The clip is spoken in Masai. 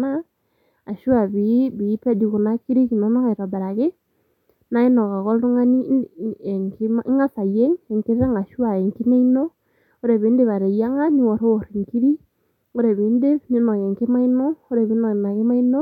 ena ashua pii piipej kuna kirik inonok aitobiraki naa inok ake oltung'ani enkima, ing'as ayieng enkiteng ashu enkine ino ore pindip ateyiang'a niworiwor inkiri ore pindip ninok enkima ino ore piinok ina kima ino